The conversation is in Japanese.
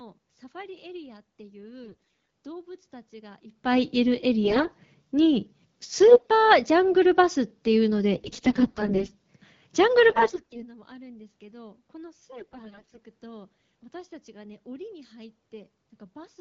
のサファリエリアっていう動物たちがいっぱいいるエリアにスーパージャングルバスっていうので行きたかったんですジャングルバスっていうのもあるんですけどこのスーパーがつくと私たちがね檻に入ってなんかバス